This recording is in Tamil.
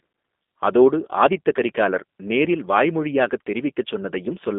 அதோடு ஆதித்த கரிகாலர் நேரில் வாய்மொழியாகத் தெரிவிக்கச் சொன்னதையும் சொல்ல